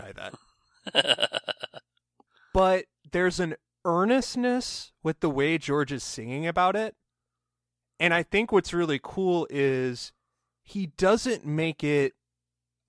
that. but there's an earnestness with the way George is singing about it. And I think what's really cool is he doesn't make it